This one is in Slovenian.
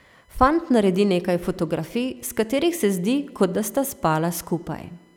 Fant naredi nekaj fotografij, s katerih se zdi, kot da sta spala skupaj.